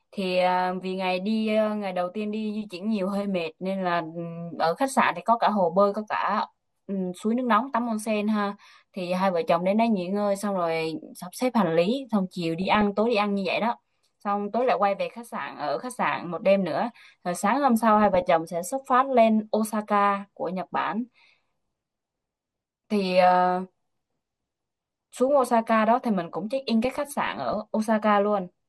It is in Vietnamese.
thì à, vì ngày đi à, ngày đầu tiên đi di chuyển nhiều hơi mệt nên là ừm, ở khách sạn thì có cả hồ bơi, có cả ừm, suối nước nóng tắm onsen ha. Thì hai vợ chồng đến đấy nghỉ ngơi xong rồi sắp xếp hành lý, xong chiều đi ăn, tối đi ăn như vậy đó. Xong tối lại quay về khách sạn ở khách sạn một đêm nữa. Rồi sáng hôm sau hai vợ chồng sẽ xuất phát lên Osaka của Nhật Bản. Thì à, xuống Osaka đó thì mình cũng check in cái khách sạn ở Osaka luôn.